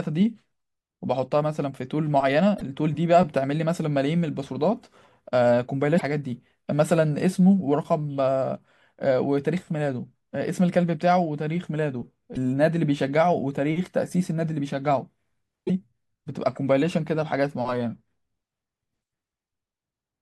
دي وبحطها مثلا في تول معينه التول دي بقى بتعمل لي مثلا ملايين من الباسوردات آه كومبايليشن الحاجات دي مثلا اسمه ورقم آه آه وتاريخ ميلاده آه اسم الكلب بتاعه وتاريخ ميلاده النادي اللي بيشجعه وتاريخ تأسيس النادي اللي بيشجعه فاهمني بتبقى كومبايليشن كده بحاجات معينه